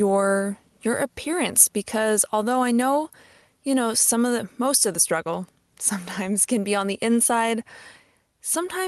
your your appearance because although i know you know some of the most of the struggle sometimes can be on the inside Sometimes